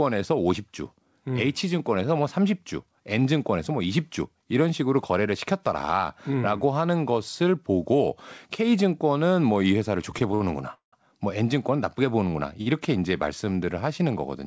50주, 음. H증권에서 뭐 30주, N증권에서 뭐 20주 이런 식으로 거래를 시켰더라라고 음. 하는 것을 보고 K증권은 뭐 이 회사를 좋게 보는구나. 뭐 엔진권 나쁘게 보는구나 이렇게 이제 말씀들을 하시는 거거든요.